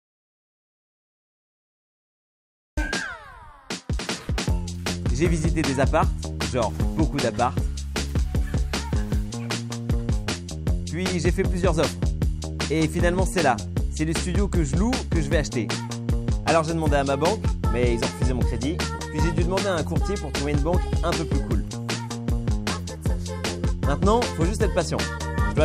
J'ai visité des apparts, genre beaucoup d'apparts. Puis j'ai fait plusieurs offres. Et finalement, c'est là. C'est le studio que je loue que je vais acheter. Alors j'ai demandé à ma banque, mais ils ont refusé mon crédit. Puis j'ai dû demander à un courtier pour trouver une banque un peu plus cool. Maintenant, faut juste être patient. Je dois